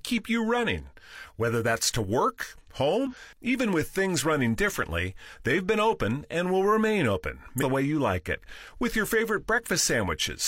keep you running, whether that's to work, home, Even with things running differently, they've been open and will remain open, the way you like it, with your favorite breakfast sandwiches,